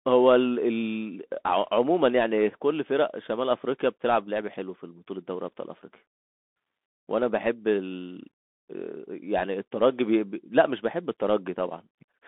هو ال... ال... ع- عموما يعني كل فرق شمال افريقيا بتلعب لعب حلو في البطولة دوري ابطال افريقيا وانا بحب ال... آه، يعني الترجي بي... بي- لا مش بحب الترجي طبعا